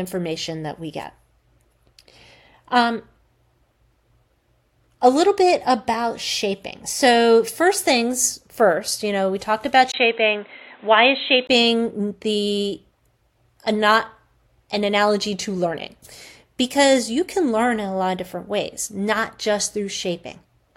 information that we get. Um, a little bit about shaping. So, first things first, you know, we talked about shaping. Why is shaping the a not an analogy to learning? Because you can learn in a lot of different ways, not just through shaping.